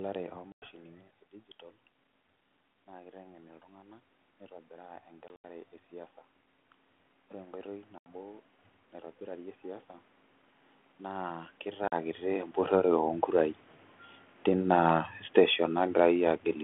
omashinini e digital nakitengen ltunganak nitobiraa engilare esiasa ,ore enkai toki nabo naitobirarie siasa na kitaa kiti empuroro onkurainagira tina station agilishore.